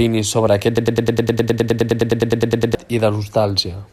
sobre aquests i de nostàlgia.